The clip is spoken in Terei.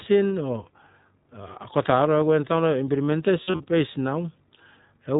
mission or kotaro egu entano implementation base nau egu